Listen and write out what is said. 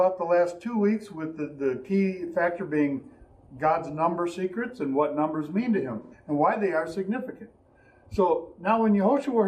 about the last two weeks, with the, the key factor being God's number secrets and what numbers mean to him and why they are significant. So now, when Yehoshua